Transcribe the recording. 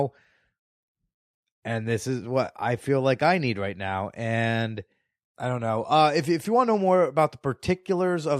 and this is what I feel like I need right now. And I don't know. Uh, if if you want to know more about the particulars of